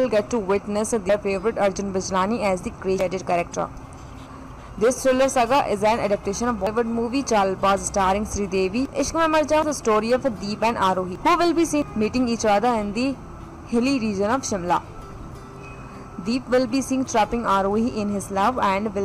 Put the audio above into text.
get to witness their favorite Arjun Bijlani as the credited character. This thriller saga is an adaptation of Bollywood movie Chalbaz starring Sri Devi. Ishq Mein Marjawa is a story of Deep and Arohi who will be seen meeting each other in the hilly region of Shimla. Deep will be seeing trapping Arohi in his love and will